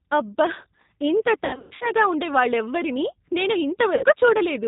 అబ్బ! ఇంత తమాషాగా ఉండే వాళ్ళెవారినీ నేను ఇంత వరకు చూడలేదు!